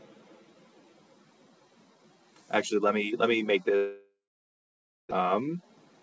Actually, let me let me make this um,